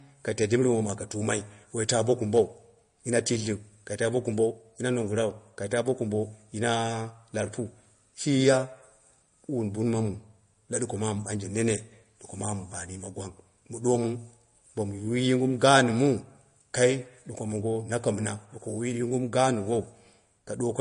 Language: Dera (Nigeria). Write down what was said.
ka tai dimbi ma wom akai tumai, woi taa bo kumbou na tiishik kai ta bo. Kumbo na nungura kai tabo kumbo, na larpu, shii u wun bunmamu la, duko ma mu ɓangje nene duko mama ɓa an yima gwang, mu ɗuwo bo mu yumgum ban baanje ganman. Kai ɗuko mongo nako mina boka wui yumgum gaawou, yau bo ka ɗuwoko